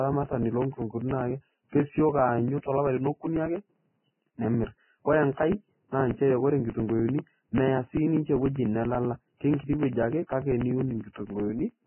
olaramatani lo nkutunkuuni na kesoki aanyu tolapaitin okuni ake, nemir. Ore emkae, na njere ore nkitunkuyuni, mea sininche ewueji nelala. Kenkiti wueji ake, kake niun inkitunkuyuni